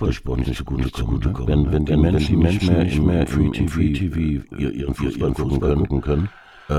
Fußballsport nicht, nicht zugutekommen. Ne? Wenn, wenn die Menschen nicht mehr im, im Free TV äh, ihren Fußball gucken können,